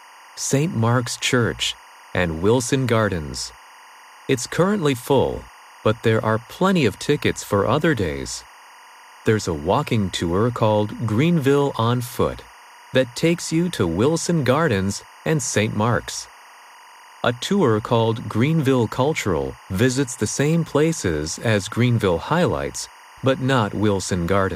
St. Mark's Church, and Wilson Gardens. It's currently full but there are plenty of tickets for other days. There's a walking tour called Greenville on Foot that takes you to Wilson Gardens and St. Mark's. A tour called Greenville Cultural visits the same places as Greenville Highlights, but not Wilson